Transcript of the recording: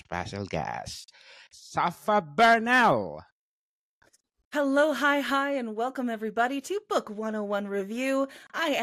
special guest, Sapha Burnell. Hello, hi, hi, and welcome everybody to Book 101 Review. I